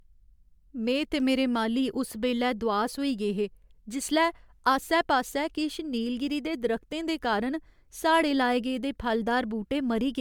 में ते मेरे माली उस बेल्लै दुआस होई गे हे जिसलै आस्सै पास्सै किश नीलगिरी दे दरख्तें दे कारण साढ़े लाए गेदे फलदार बूह्टे मरी